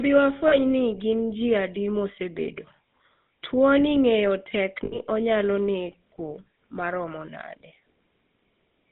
wafweny ni gin ji adi mosebedo, tuoni ng'eyo tek onyalo neko maromo nade.